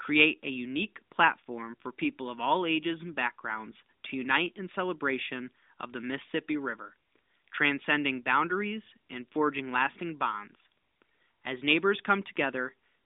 create a unique platform for people of all ages and backgrounds to unite in celebration of the Mississippi River, transcending boundaries and forging lasting bonds. As neighbors come together